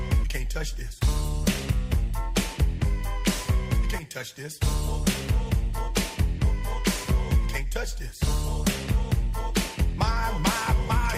You can't touch this. You can't touch this. You can't touch this soul.